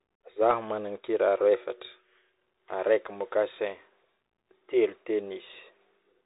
zaho managna kiraro efatra araiky mikasin telo tenis